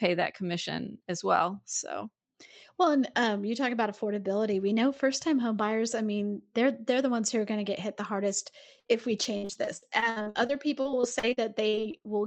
pay that commission as well so well, and um, you talk about affordability. We know first-time home buyers. I mean, they're they're the ones who are going to get hit the hardest if we change this. Um, other people will say that they will